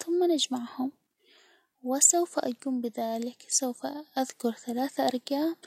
ثم نجمعهم؟ وسوف أجوم بذلك سوف أذكر ثلاث أرجام